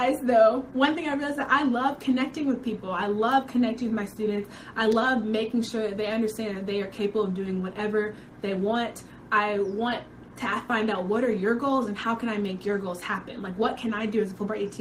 though, one thing I realized that I love connecting with people. I love connecting with my students. I love making sure that they understand that they are capable of doing whatever they want. I want to find out what are your goals and how can I make your goals happen? Like what can I do as a Fulbright